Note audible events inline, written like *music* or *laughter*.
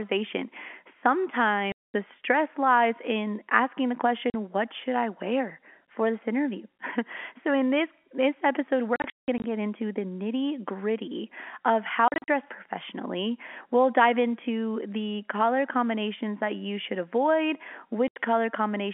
conversation. Sometimes the stress lies in asking the question, What should I wear? for this interview. *laughs* so, in this, this episode, we're actually going to get into the nitty gritty of how to dress professionally. We'll dive into the color combinations that you should avoid, which color combinations